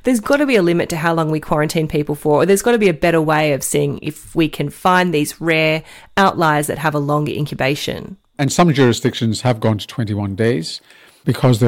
There's got to be a limit to how long we quarantine people for, or there's got to be a better way of seeing if we can find these rare outliers that have a longer incubation. And some jurisdictions have gone to 21 days because they